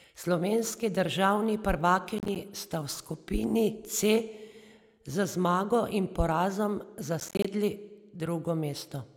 Slovenski državni prvakinji sta v skupini C z zmago in porazom zasedli drugo mesto.